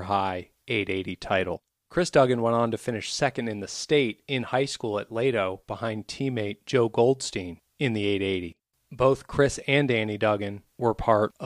high 880 title. Chris Duggan went on to finish second in the state in high school at Leto behind teammate Joe Goldstein in the 880. Both Chris and Danny Duggan were part